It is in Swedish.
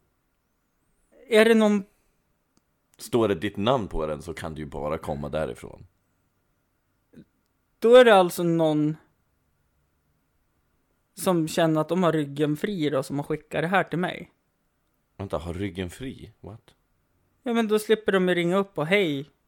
Är det någon Står det ditt namn på den så kan det ju bara komma därifrån. Då är det alltså någon som känner att de har ryggen fri då, som har skickat det här till mig. Vänta, har ryggen fri? What? Ja, men då slipper de ju ringa upp och hej,